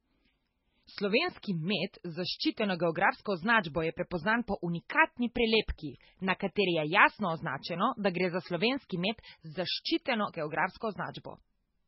Slovenski med z zaščiteno geografsko označbo je prepoznan po unikatni prelepki, na kateri je jasno označeno, da gre za slovenski med z zaščiteno geografsko označbo.